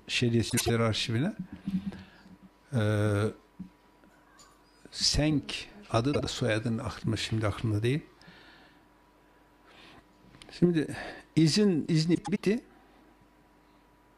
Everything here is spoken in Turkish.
Şeriyetçiler Arşivine. Ee, Senk adı da soyadının aklıma şimdi aklımda değil. Şimdi izin izni bitti.